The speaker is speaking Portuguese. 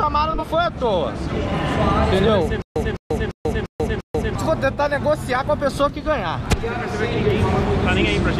chamaram, não foi à toa. Entendeu? Você percebeu vou tentar negociar com a pessoa que ganhar. Você que ninguém tá nem aí pra